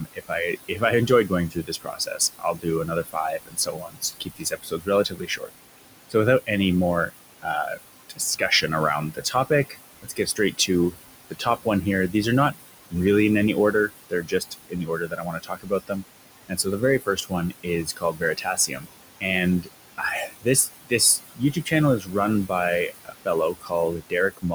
if I if I enjoyed going through this process, I'll do another five and so on. So keep these episodes relatively short. So without any more uh, discussion around the topic, let's get straight to the top one here. These are not really in any order; they're just in the order that I want to talk about them. And so the very first one is called Veritasium, and uh, this this YouTube channel is run by a fellow called Derek